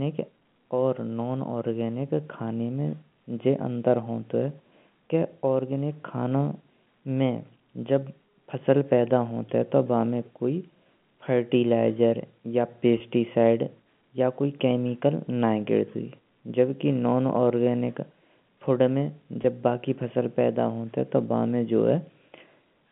और non organic खाने में जे अंतर होतयो, के ऑर्गैनिक खाने में जब फसल पैदा होतेय। तो बाएँ कोई फर्टिलाइज़र या पेस्टिसाइड या कोई केमिकल नहीं गिरतेय, जबकि नॉन ऑर्गैनिक फूड में जब बाकी फसल पैदा होतेय, तो बाएँ जो है